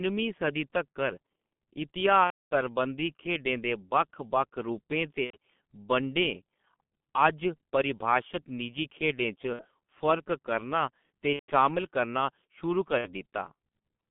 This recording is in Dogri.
उन्नमीं सदी तक्कर, इतिहास सरबंधी खेढें दे बक्ख-बक्ख रूपें ते बंडें अज्ज परिभाशत निजी खेढें च फर्क करना ते शामल करना शुरू करी दित्ता।